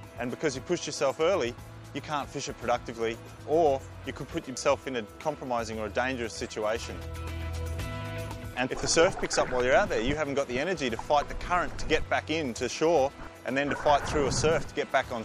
and because you pushed yourself early, you can't fish it productively or you could put yourself in a compromising or a dangerous situation. And if the surf picks up while you're out there, you haven't got the energy to fight the current to get back in to shore and then to fight through a surf to get back on